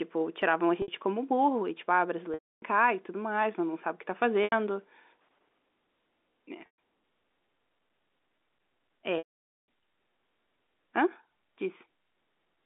Tipo, tiravam a gente como burro. E, tipo, ah, brasileiro cá e tudo mais, mas não sabe o que tá fazendo. É, Hã? Diz.